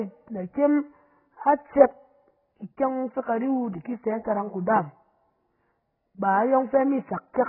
a da kyem atsɛt ikyɛng fɛ kari wu di ki sɛ itarang kudaam, ba ayɔng fɛ a mi sak kyɛk